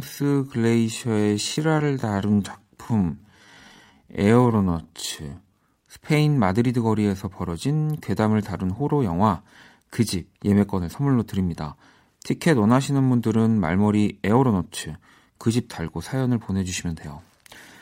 글레이셔의 실화를 다룬 작품 에어로너츠, 스페인 마드리드 거리에서 벌어진 괴담을 다룬 호러 영화 그 집 예매권을 선물로 드립니다. 티켓 원하시는 분들은 말머리 에어로노츠 그 집 달고 사연을 보내주시면 돼요.